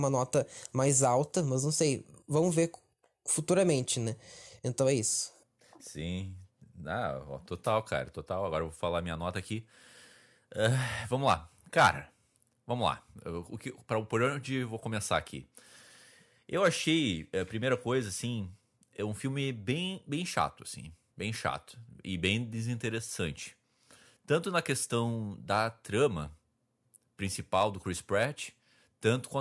uma nota mais alta, mas não sei, vamos ver futuramente, né? Então é isso. Sim. Ah, total, cara, total. Agora eu vou falar minha nota aqui. Uh, vamos lá. Cara, vamos lá. O que, pra, por onde eu vou começar aqui? Eu achei, a eh, primeira coisa, assim, é um filme bem, bem chato, assim. Bem chato. E bem desinteressante. Tanto na questão da trama principal do Chris Pratt, tanto quanto